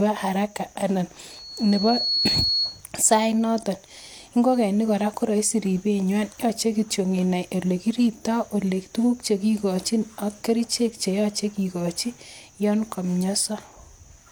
haraka anan nepo sait notok. Ngokeniik kora ko raisi ripenwa , yache kityo inai ole kiriptai, tuguk che kikakchin ak kerichek che yache kikachi yan kamiansa.